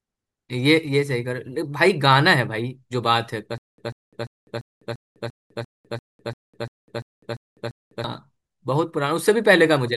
ये ये सही कर ले, भाई गाना है भाई जो बात है कसम बहुत पुराना उससे भी पहले का मुझे